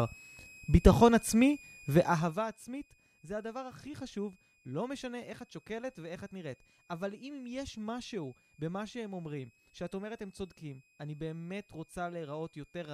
ביטחון עצמי ואהבה עצמית זה הדבר הכי חשוב, לא משנה איך את שוקלת ואיך את נראית. אבל אם יש משהו במה שהם אומרים, שאת אומרת הם צודקים, אני באמת רוצה להיראות יותר